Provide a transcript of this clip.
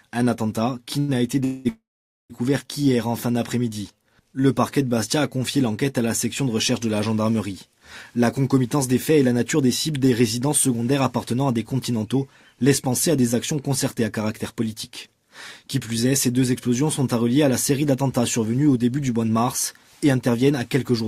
Un attentat qui n'a été découvert qu'hier en fin d'après-midi. Le parquet de Bastia a confié l'enquête à la section de recherche de la gendarmerie. La concomitance des faits et la nature des cibles des résidences secondaires appartenant à des continentaux laissent penser à des actions concertées à caractère politique. Qui plus est, ces deux explosions sont à relier à la série d'attentats survenus au début du mois de mars et interviennent à quelques jours